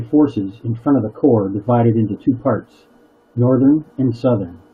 forces in front of the Korps divided into two parts: Northern and Southern.